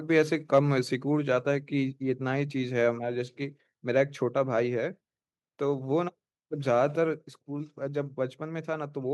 भी ऐसे कम सिकुड़ जाता है कि ये इतना ही चीज़ है हमारा जैसे कि मेरा एक छोटा भाई है तो वो ना ज्यादातर स्कूल जब बचपन में था ना तो वो